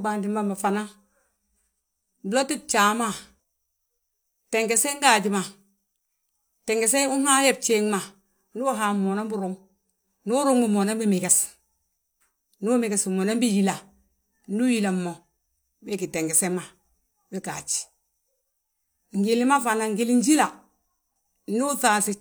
uɓaandu bommu fana, bloti bjaa ma, tengesiŋ gaaji ma, tengesiŋ hú haaye bjéeŋ ma, ndu uhab mo unanbi ruŋ. Ndu uruŋ bi mo unan bi meges, ndu umeges mo unanbi yíila, ndu uyíila mo, bee gi tengesiŋ ma, we gaaj. Ngili ma fana, ngilin jíla ndu uŧaasi